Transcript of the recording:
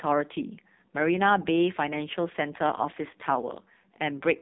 Authority Marina Bay Financial Centre Office Tower and